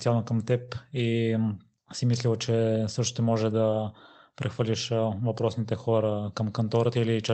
специално към теб и си мислила, че също може да прехвърлиш въпросните хора към кантората или че